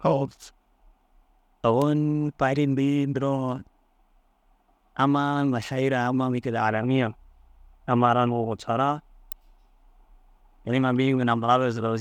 ogon paris mire duro amma mašaira amma mišil alamiya amma ra gûrsara niĩma bîyuu ginna mura bussu